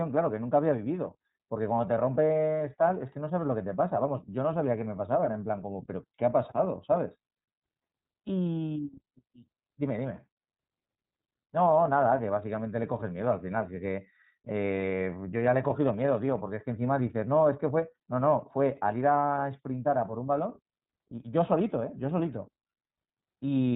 claro, que nunca había vivido. Porque cuando te rompes tal, es que no sabes lo que te pasa. Vamos, yo no sabía qué me pasaba, era en plan como, pero ¿qué ha pasado? ¿Sabes? Y dime, dime. No, nada, que básicamente le coges miedo al final. Así que eh, yo ya le he cogido miedo, tío, porque es que encima dices, no, es que fue, no, no, fue al ir a sprintar a por un balón, y yo solito, ¿eh? Yo solito. Y